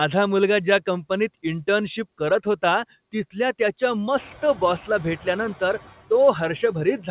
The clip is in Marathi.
माझा मुलगा ज्या कंपनीत इंटर्नशिप करत होता तिथल्या त्याच्या मस्त बॉसला भेटल्यानंतर तो हर्षभरित